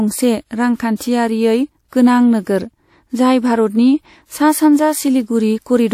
गंसे रांखान्थियारियै गोनां नोगोर, जाय भारतनि सा सानजा सिलीगुड़ी